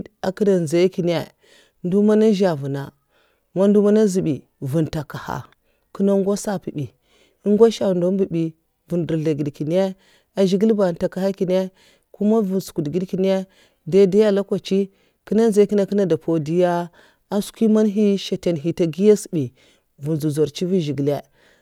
akinna nzye kinne ndu mana azey vunna, man ndu mana azbay nva ntakaha kuna ngwosa mpu bi an ngwosa ndow ambu bi nvi ndurzla ged kinne an zhigile ba ntakahak'kinne kuma mvu ndzukdwo edkinne a dai daiya lokachi akinne nze kinne n kinne dwo mpau diya skwi man nhi shatanhyi ntegiya sa bi vini dzodzur ncived zhigilè'a